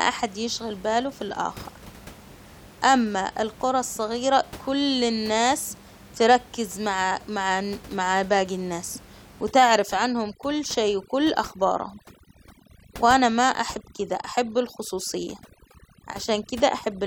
أحد يشغل باله في الأخر، أما القرى الصغيرة كل الناس تركز مع مع ب مع باقي الناس، وتعرف عنهم كل شيء وكل أخبارهم وأنا ما أحب كذا أحب الخصوصية، عشان كذا أحب